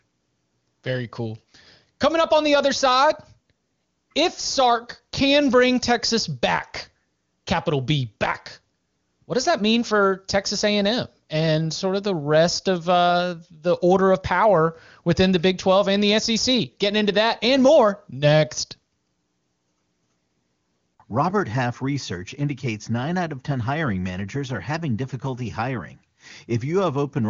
Very cool. Coming up on the other side if Sark can bring Texas back, capital B back, what does that mean for Texas A&M and sort of the rest of uh, the order of power within the Big 12 and the SEC? Getting into that and more next. Robert Half research indicates 9 out of 10 hiring managers are having difficulty hiring. If you have open